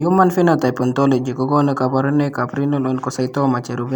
Human Phenotype Ontology kokonu kabarunoikab Renal Oncocytoma cherube.